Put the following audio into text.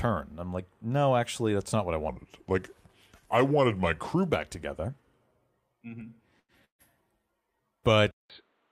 turn. I'm like, no, actually, that's not what I wanted. Like, I wanted my crew back together, mm-hmm. but